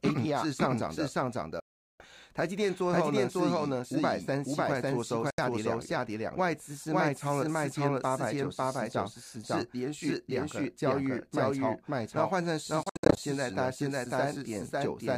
ADR 是上涨的。台积电最后呢，是以五百三十七块做收，下跌两元，外资是卖超了四千八百九十四张，是连续两个交易日卖超。那换算市值呢，现在大概是十三点九三